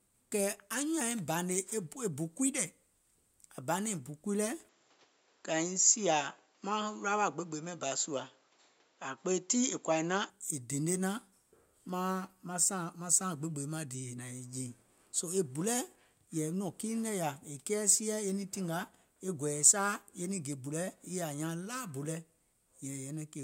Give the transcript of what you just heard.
kɛ̀ anyùùŋ nyaŋ ȧiŋ bȧȧnè e bù e bù kui lɛ̀, ȧŋ baanȧiŋ e bù kui lɛ̀ kɛ̀ anyùùŋ nyaŋ àiŋ sìà maŋ rawà gbeegbèè mɛɛ̀ŋ bȧ sùȧ, ȧȧ kpeiŋ tii àŋ kɔ̀àìŋ naȧŋ è dene naȧŋ maŋ saaŋ gbeegbèè maŋ dìì è hnȧŋ è jèìŋ, soo e bù lɛɛ̀ yɛ̀ì nɔ̀ŋ kiiŋ nɛ̀ yaà, è kɛɛ sieɛ̀ e niŋ tìngȧ, e gɔ̀ɛ̀ɛ̀ saaȧ ye niŋ gè bù lɛ yèɛ ȧŋ nyaaŋ laa bu lɛ̀ yɛ̀ì yè nyɛneŋ kèè